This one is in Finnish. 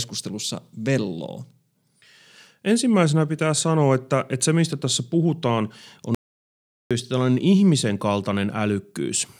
velloo? Ensimmäisenä pitää sanoa, että, että se mistä tässä puhutaan on, erityisesti tällainen ihmisen kaltainen älykkyys